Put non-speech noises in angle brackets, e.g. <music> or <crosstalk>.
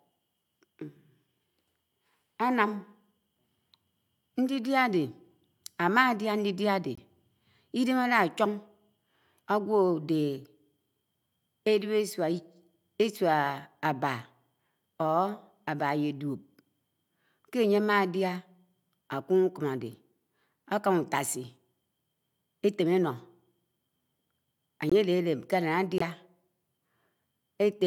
<hesitation> ánam n̄didia áde. ámadiá n̄didiá áde, id̄em ála áchon ágwo ádehe ésua ába ór ába yé duop ké ánye ámadiá ákum ukom áde ákama ūtasī étem éno̱, an̄ye álelep ké álan ádia ete